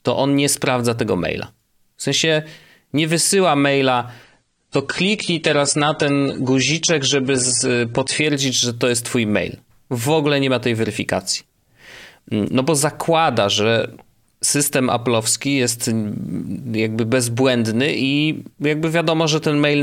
to on nie sprawdza tego maila. W sensie nie wysyła maila, to kliknij teraz na ten guziczek, żeby z, y, potwierdzić, że to jest twój mail. W ogóle nie ma tej weryfikacji. Mm, no bo zakłada, że system Appleowski jest mm, jakby bezbłędny i jakby wiadomo, że ten mail